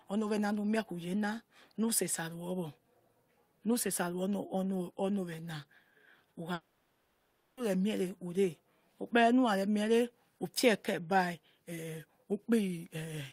onowena numie kuyena nusetse aruo wo nu sese ari oni owena whokha nure mie re whore who kpere nurare miere ufieke gbai eeh ukpu eh